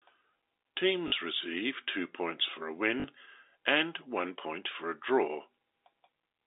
Teams received two points for a win and one point for a draw.